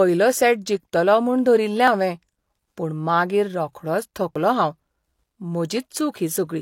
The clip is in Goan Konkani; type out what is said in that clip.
पयलो सेट जिखतलों म्हूण धरिल्लें हांवें, पूण मागीर रोखडोच थकलों हांव. म्हजीच चूक ही सगळी.